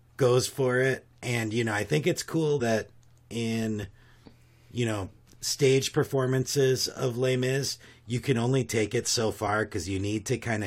goes for it, and you know I think it's cool that in you know, stage performances of Les Mis, you can only take it so far because you need to kind